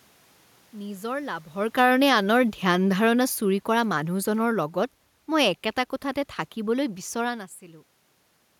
নিজৰ লাভৰ কাৰণে আনৰ ধ্যান ধাৰণা চুৰি কৰা মানুহজনৰ লগত মই একেটা কোঠাতে থাকিবলৈ বিচৰা নাছিলোঁ।